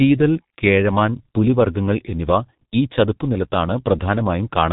ചീതൽ, കേഴമാൻ, പുലിവർഗ്ഗങ്ങൾ എന്നിവ ഈ ചതുപ്പുനിലത്താണ് പ്രധാനമായും